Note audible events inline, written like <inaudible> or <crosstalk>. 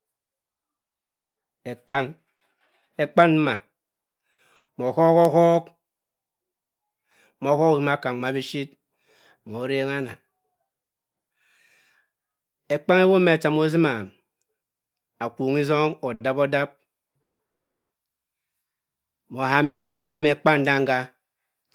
Ekpang ekpang nduma moh ohok ohok mor ohoi ohimaka nwuma biphir moh orenga anna ekpang ewop me cha amo ozim a- <hesitation> akwongi zom odap odap, moh ohama ekpang ndonga,